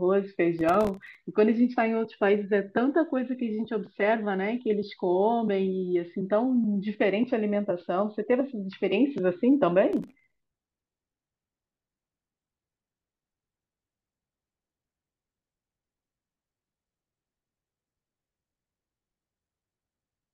arroz, feijão, e quando a gente está em outros países é tanta coisa que a gente observa, né, que eles comem, e assim, tão diferente a alimentação. Você teve essas experiências assim também?